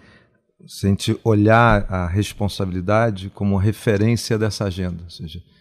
se a gente olhar a responsabilidade como referência dessa agenda, ou seja,